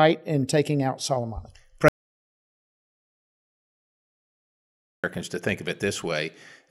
right in taking out Soleimani? Americans to think of it this way.